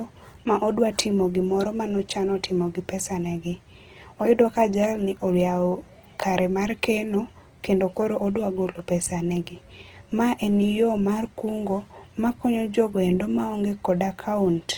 modwa timo gimoro mane ochano timo gi pesa negi. Wayudo ka jalni oyaw kare mar keno kendo koro odwa golo pesa ne gi. Mae en yo mar kungo makonyo jogoendo ma onge kod akaunt